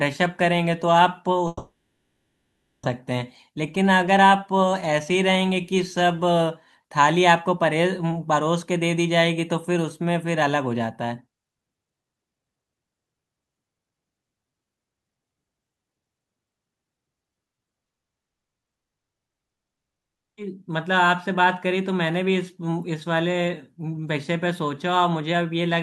brush up करेंगे तो आप उसमें सकते हैं लेकिन अगर आप ऐसे ही रहेंगे कि सब थाली आपको परे परोस के दे दी जाएगी तो फिर उसमें फिर अलग हो जाता है मतलब आपसे बात करी तो मैंने भी इस इस वाले विषय पे सोचा और मुझे अब ये लग